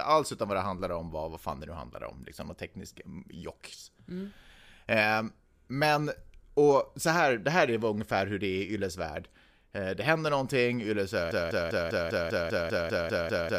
alls, utan vad det handlade om var vad fan det nu handlade om, liksom, något tekniskt mm, jox. Mm. Eh, men och så här, det här är ungefär hur det är i Yles värld. Eh, det händer någonting, Yle så här.